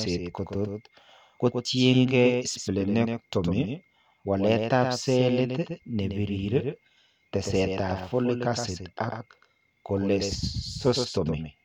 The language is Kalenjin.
kanyoiset kotot kotiengee splenectomy, waletab cellit nebirir, teseetab folic acid ak cholesystomy